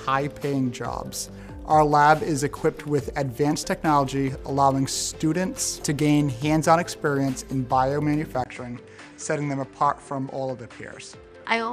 high paying jobs. Our lab is equipped with advanced technology, allowing students to gain hands-on experience in biomanufacturing, setting them apart from all of their peers. I